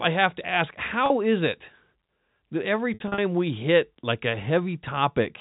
I have to ask how is it that every time we hit like a heavy topic,